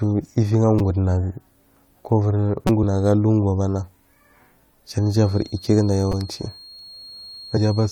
wo uviri u guri na a ga lunguwo abana jan ja uviri yi kiguda yawanci naja batu